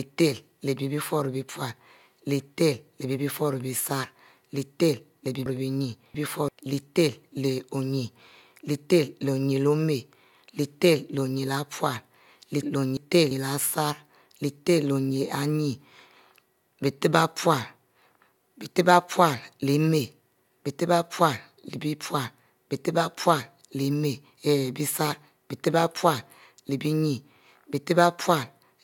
tele leh bie furro ema leh tele leh bic furro bic pule lele leh bic biefurro sarn leh bele leh bicfurro bienne leh tele leh bic chin leh tele leh bic bie sera leh tele leh bic temibicpule leh tele leh bic biennbin leh tela leh bie biennbin leh tele leh bieteni nne leh tele ari bie furro leli tele bic furro oma leh tele bic furro bic pule leh tele leh bie furro bie seri leh tele leh bie furro bie nne leh tele leh oyinne. Leh tele leh oyinne leh ema leh tele leh oyinne leh pule leh tehe leh oyinne leh bidarri leh tele leh oyinne leh bienne leh tele leh oyinn leh bie chin leh tele leh oyinn leh bie seri leh tele leh oyinn leh bie tami pule leh tele leh oyinn leh bie nibinn leh tele leh oyinn leh bie tarri binn bic tebic bic pule leh éma bie tebic bic pule leh pule bie tebic bie pule leh biesarri bie tebic bic pule pule leh binne bic tebic leh bic pule